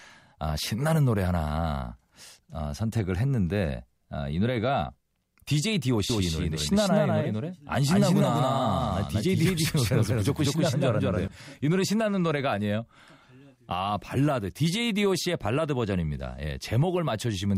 아, 신나는 노래 하나 아, 선택을 했는데 아, 이 노래가 DJ DOC 노래인데 신나나요 이 노래? 안 신나구나. 나 DJ DOC 노래라서 무조건 신나는 줄 알았는데 이 노래 신나는 노래가 아니에요. 아, 발라드. DJ DOC의 발라드 버전입니다. 예, 제목을 맞춰주시면